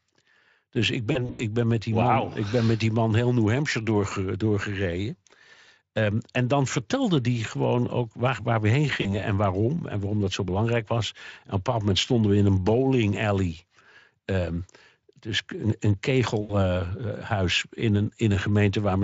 Dus ik ben, ik ben, met, die man, ik ben met die man heel New Hampshire doorge, doorgereden. Um, en dan vertelde hij gewoon ook waar, waar we heen gingen en waarom. En waarom dat zo belangrijk was. En op een bepaald moment stonden we in een bowling alley. Ehm, dus een, een kegelhuis eh, eh, in, een, in een gemeente waar